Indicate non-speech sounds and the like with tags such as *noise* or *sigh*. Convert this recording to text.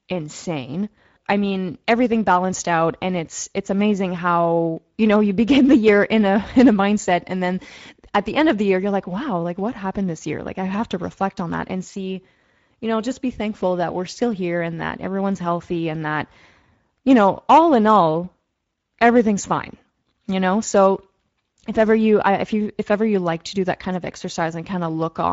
insane I mean, everything balanced out and it's it's amazing how, you know, you *laughs* begin the year in a in a mindset and then at the end of the year you're like, wow, like what happened this year? Like I have to reflect on that and see, you know, just be thankful that we're still here and that everyone's healthy and that you know, all in all, everything's fine. You know? So if ever you I, if you if ever you like to do that kind of exercise and kind of look